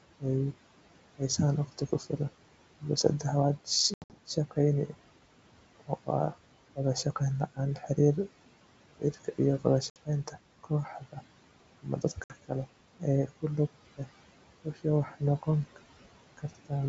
haysan waqti ku filan. Wada shaqeyn la'aan: Xiriirka iyo wada shaqeynta kooxaha ama dadka kale ee ku lugta leh hawsha waxay noqon kartaa